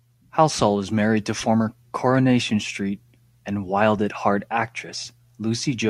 Halsall is married to former "Coronation Street" and "Wild at Heart" actress, Lucy-Jo